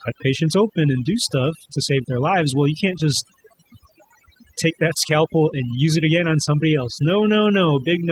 cut patients open and do stuff to save their lives, well, you can't just take that scalpel and use it again on somebody else. No, no, no, big